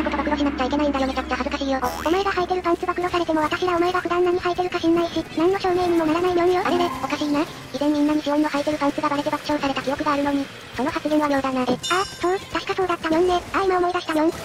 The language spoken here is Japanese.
こと暴露しなくちゃいけないんだよ。めちゃくちゃ恥ずかしいよ。お前が履いてるパンツ暴露されても私らお前が普段何履いてるか知んないし、何の証明にもならないのによ。あれれ、おかしいな。以前みんなにシオンの履いてるパンツがバレて爆笑された記憶があるのに、その発言は妙だな。え、あ、そう、確かそうだったニョンね。あ、今思い出したニョ